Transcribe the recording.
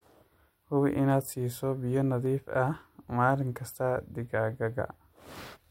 Hubi inaad siiso biyo nadiif ah maalin kasta digaaggaaga.